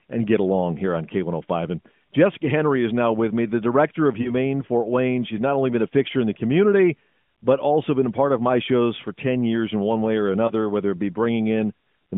and get along here on K105. And Jessica Henry is now with me, the director of Humane Fort Wayne. She's not only been a fixture in the community, but also been a part of my shows for 10 years in one way or another, whether it be bringing in the